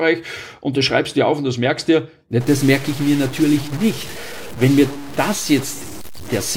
und das schreibst dir auf und das merkst dir. Das merke ich mir natürlich nicht. Wenn mir das jetzt derselbe